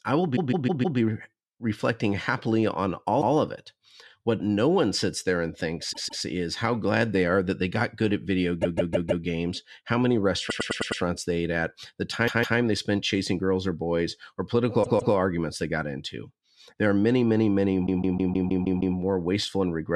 I will be re- reflecting happily on all of it. What no one sits there and thinks is how glad they are that they got good at video games, how many restaurants they ate at, the time they spent chasing girls or boys, or political arguments they got into. There are many, many, many more wasteful and